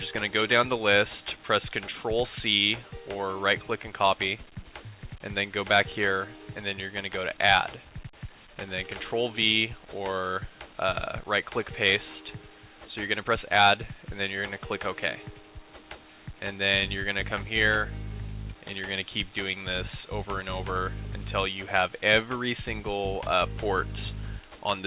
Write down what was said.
just going to go down the list, press Control C or right click and copy, and then go back here and then you're going to go to add and then control V or uh, right click paste so you're going to press add and then you're going to click OK and then you're going to come here and you're going to keep doing this over and over until you have every single uh, port on